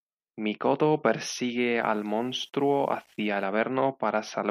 Mikoto persigue al monstruo hacia el averno, para salvar